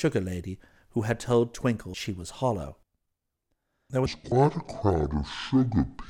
sugar lady who had told Twinkle she was hollow. There was quite a crowd of sugar